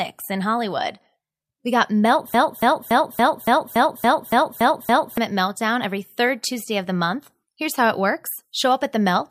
in Hollywood. We got Meltthology. at Meltdown every third Tuesday of the month. Here's how it works. Show up at the Melt